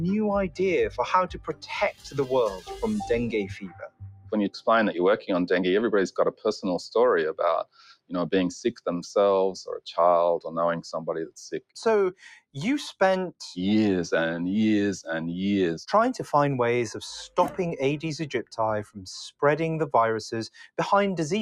new idea for how to protect the world from dengue fever. When you explain that you're working on dengue, everybody's got a personal story about you know, being sick themselves or a child or knowing somebody that's sick. So you spent years and years and years trying to find ways of stopping Aedes aegypti from spreading the viruses behind diseases